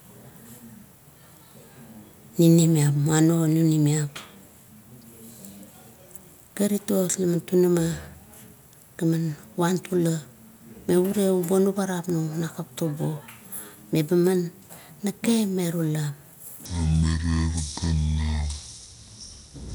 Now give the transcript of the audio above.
muano ninimiap. Karukan man tunama, man wantula me ubo nuvarap nung nakap to buo, eba man nakeme ruram. Mamirier ganam